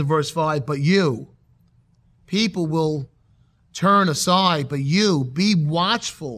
in verse 5, But you, people will turn aside, but you, be watchful.